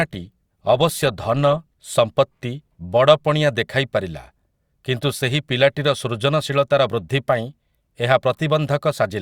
ଅବଶ୍ୟ ଧନ, ସମ୍ପତ୍ତି, ବଡ଼ପଣିଆ ଦେଖାଇପାରିଲା, କିନ୍ତୁ ସେହି ପିଲାଟିର ସୃଜନଶୀଳତାର ବୃଦ୍ଧି ପାଇଁ ଏହା ପ୍ରତିବନ୍ଧକ ସାଜିଲା